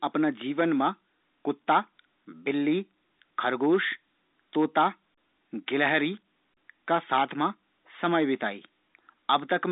अपणा जीवन मा कुत्ता, बिल्ली, खरगोश, तोता, गिलहरी का साथ मा समय बिताई।